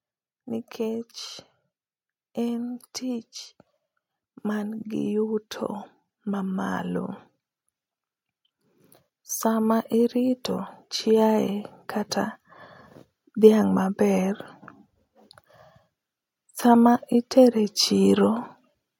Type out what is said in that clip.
nikech en tich manigi yuto mamalo. Sama irito chiae kata dhiang' maber, sama itere chiro.